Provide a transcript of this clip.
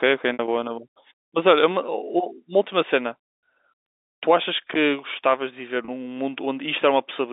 ok, na boa, na boa. Mas olha, uma, u- uma última cena. Tu achas que gostavas de viver num mundo onde isto era uma possibilidade?